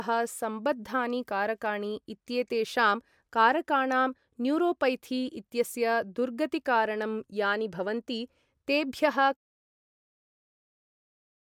सम्बद्धानि कारकाणि इत्येतेषां कारकाणां न्यूरोपैथी इत्यस्य दुर्गतिकारणं यानि भवन्ति तेभ्यः कारकेभ्यः विभाजनं